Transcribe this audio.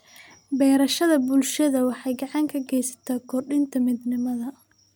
Beerashada bulshada waxay gacan ka geysataa kordhinta midnimada.